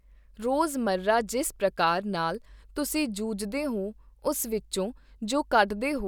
ਰੋਜ਼-ਮਹਿਰਾ ਜਿਸ ਪ੍ਰਕਾਰ ਨਾਲ ਤੁਸੀਂ ਜੂਝਦੇ ਹੋ ਉਸ ਵਿੱਚੋਂ ਜੋ ਕੱਢਦੇ